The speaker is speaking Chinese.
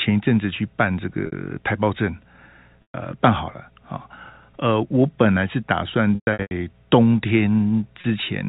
前一阵子去办这个台胞证，呃，办好了啊，呃，我本来是打算在冬天之前